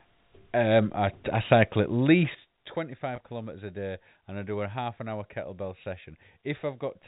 Um, I, I cycle at least 25 kilometers a day, and I do a half an hour kettlebell session. If I've got